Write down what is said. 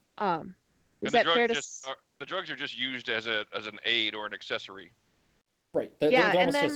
Um, is that fair to? Just, are, the drugs are just used as a as an aid or an accessory. Right. They're, yeah, they're almost then, just